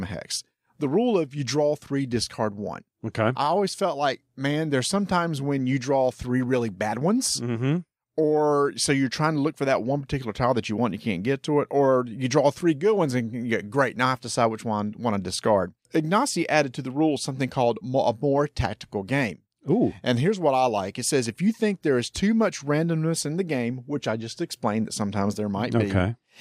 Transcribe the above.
Hex. The rule of you draw three, discard one. Okay. I always felt like, man, there's sometimes when you draw three really bad ones, mm-hmm. or so you're trying to look for that one particular tile that you want, and you can't get to it, or you draw three good ones and you get great. Now I have to decide which one want to discard. Ignacy added to the rule something called a more tactical game. Ooh. And here's what I like. It says if you think there is too much randomness in the game, which I just explained that sometimes there might be, okay.